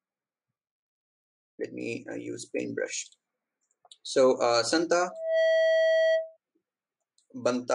let me uh, use paintbrush. So uh, Santa, Banta